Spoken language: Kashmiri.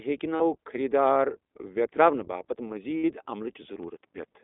ہیٚكہِ نٔوۍ خٔریدار وٮ۪تراونہٕ باپتھ مزید عملٕچ ضٔرورت پٮ۪تھ۔